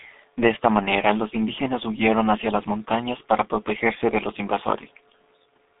De esta manera los indígenas huyeron hacia las montañas para protegerse de los invasores.